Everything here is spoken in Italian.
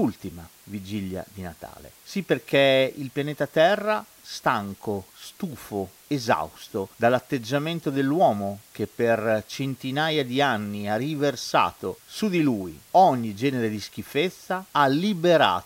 l'ultima vigilia di Natale. Sì, perché il pianeta Terra, stanco, stufo, esausto dall'atteggiamento dell'uomo che per centinaia di anni ha riversato su di lui ogni genere di schifezza, pianta ha liberato